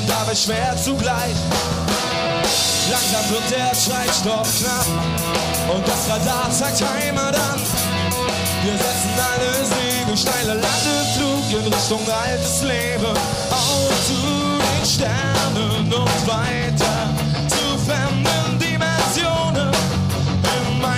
dabei schwer zugleich. Langsam wird der Zeitstopp knapp und das Radar zeigt Heimat an. Wir setzen alle Segel, steiler Landeflug in Richtung altes Leben. Auf zu den Sternen und weiter zu fremden Dimensionen. In